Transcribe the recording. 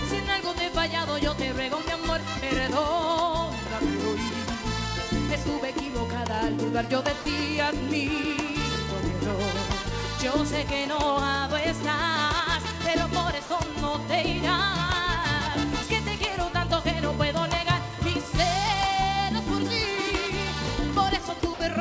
al lugar yo de ti admiro. Yo sé que no enojado estás, pero por eso no te irás. Es que te quiero tanto que no puedo negar mis celos por ti. Por eso tuve